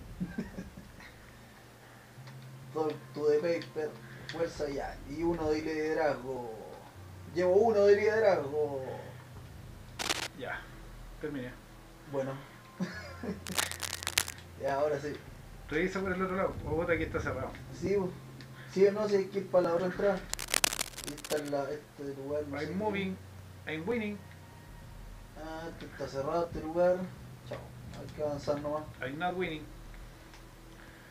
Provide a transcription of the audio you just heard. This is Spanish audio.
Todo tu de paper, fuerza ya. Y uno de liderazgo. Llevo uno de liderazgo. Ya, terminé. Bueno. ya, ahora sí. ¿Tú Revisa por el otro lado, o bota que está cerrado. Sí, sí o no, si hay que ir para la otra entrada. Y está en este lugar. I'm moving, I'm winning. Ah, está cerrado este lugar. Chao. Hay que avanzar nomás. I'm not winning.